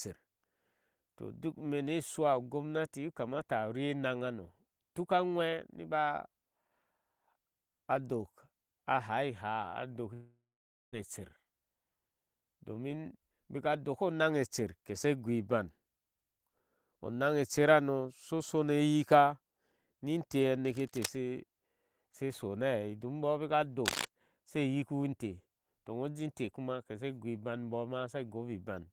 ker toh duk imeine shna u gouti kamata urir eneŋ hano, utuk aŋwe niba adoe ahaá ihaá na dok ecer demin baca dok onaŋ ecer keshe goh inan, onaŋ ecer hano so shoni eyika intech aneka te she sho ni ahei domin imboo bika adk she yikiinteh toh yo jee inteh kuma keshe gui iban mbro ma sha gobibi ibam.